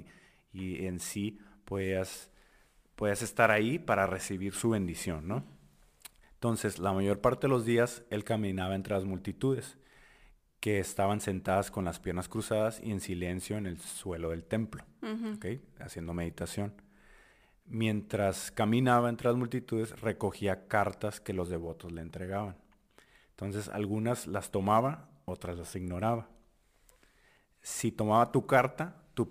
en sí puedes estar ahí para recibir su bendición, ¿no? Entonces, la mayor parte de los días él caminaba entre las multitudes que estaban sentadas con las piernas cruzadas y en silencio en el suelo del templo, haciendo meditación. Mientras caminaba entre las multitudes, recogía cartas que los devotos le entregaban. Entonces, algunas las tomaba, otras las ignoraba. Si tomaba tu carta, tu